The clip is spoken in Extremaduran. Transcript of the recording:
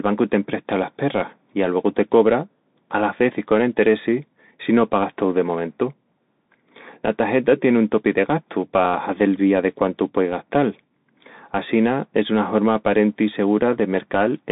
bancu t'empresta las perras i aluegu te cobra, alas vezis con enteressis si no pagas tou de momentu. La tageta tien un topi de gastu pa hazel vía de quántu pueis gastal. Assina, es una horma aparenti i segura de mercal